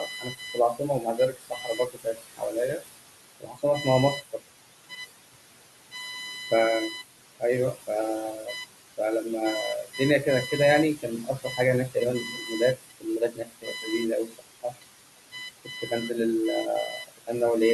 أنا كنت في العاصمة ومع ذلك الصحراء برضو كانت حواليا العاصمة اسمها مسقط ف... أيوة ف... فلما الدنيا كده كده يعني كان أشهر حاجة هناك تقريبا المولات المولات هناك كانت لذيذة أوي الصراحة كنت بنزل ال- آه، أنا والعيلة